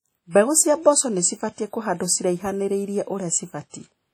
Mbegũ cia mboco cibatie kũhandwo ciraihanĩrĩirie ũria cibatie.